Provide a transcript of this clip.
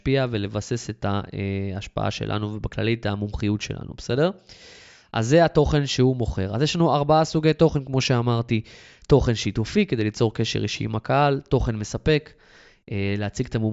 ולבסס את אה, ההשפעה שלנו ובכללית המומחיות שלנו, בסדר? אז זה התוכן שהוא מוכר. אז יש לנו ארבעה סוגי תוכן, כמו שאמרתי, תוכן שיתופי כדי ליצור קשר אישי עם הקהל, תוכן מספק, אה, להציג את